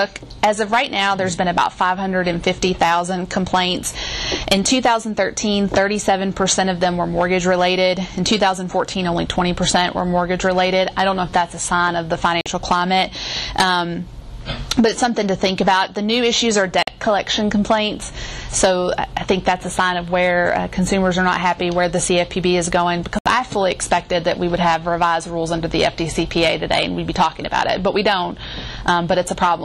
look. As of right now, there's been about 550,000 complaints. In 2013, 37% of them were mortgage related. In 2014, only 20% were mortgage related. I don't know if that's a sign of the financial climate. Um, but it's something to think about. The new issues are debt collection complaints, so I think that's a sign of where uh, consumers are not happy where the CFPB is going because I fully expected that we would have revised rules under the FDCPA today and we'd be talking about it, but we don't. Um, but it's a problem,